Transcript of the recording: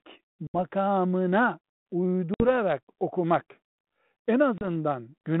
makamına uydurarak okumak en azından